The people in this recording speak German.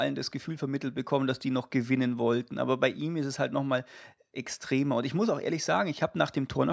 allen das Gefühl vermittelt bekommen, dass die noch gewinnen wollten. Aber bei ihm ist es halt nochmal extremer. Und ich muss auch ehrlich sagen, ich habe nach dem Tor noch